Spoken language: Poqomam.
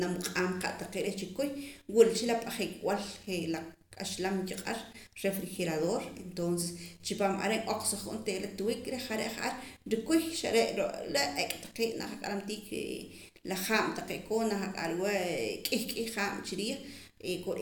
namuq'aam qa' taqee' reh chikuy wula cha la p'aakejb'al je' la kaxlam nkiq'ar refrijerador entonces chi paaam are' n'oqsaja onteera la tiwik reh jare' ja'ar nrukuy xare' laa' ak' taqee' na qaq'aram tii ke la haab' taqee' koon naqaq'arwa k'ih k'ih haab' chiriij kore'eet